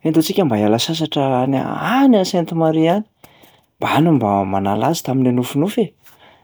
hoe ndao isika mba hiala sasatra any a- any am'Sainte Marie any. Mba no mba manala azy tam'lay nofinofy e,